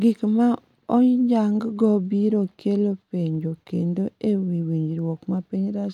Gik ma oyang’go biro kelo penjo kendo e wi winjruok ma piny